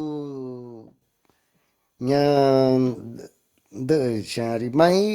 may